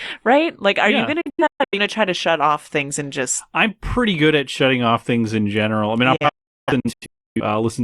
right like are yeah. you going to do that or are you going to try to shut off things and just i'm pretty good at shutting off things in general i mean i'll yeah. probably listen to uh, listen